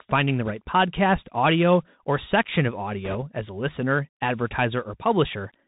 finding the right podcast, audio, or section of audio as a listener, advertiser, or publisher